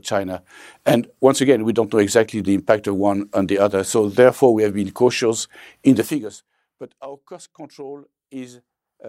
China. And once again, we don't know exactly the impact of one on the other. So therefore, we have been cautious in the figures. But our cost control is